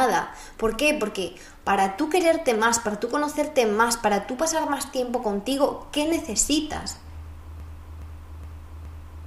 nada. ¿Por qué? Porque para tú quererte más, para tú conocerte más, para tú pasar más tiempo contigo, ¿qué necesitas? compromiso.